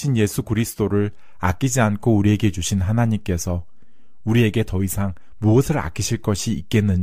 예수 그리스도를 아끼지 않고 우리에게 주신 하나님께서 우리에게 더 이상 무엇을 아끼실 것이 있겠는지를